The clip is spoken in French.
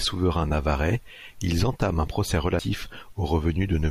souverains navarrais ils entament un procès relatif aux revenus de